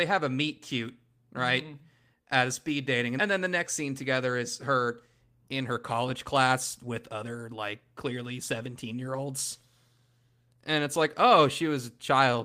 they have a meet cute, right? Mm-hmm. At a speed dating. And then the next scene together is her in her college class with other like clearly 17-year-olds. And it's like, "Oh, she was a child.